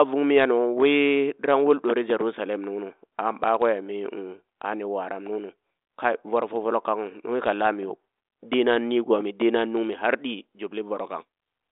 avungmi ya nu wii ɗrangwul ɗore Jerusalem nunu, a ɓakweya mi um, ani waram nunu, kai voro fofolok kang uŋ nunghi ka laam yo, dena nigomi dena nungmi, har ɗi jubli voro kang.